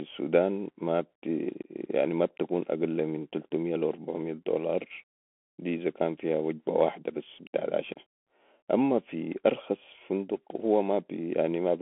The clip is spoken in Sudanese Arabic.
السودان مابتكون اقل من تلتميه لي اربعميه دولار ده إذا كان فيها وجبه واحده بس بتاعت عشاء اما في في أرخص فندق هو مابكون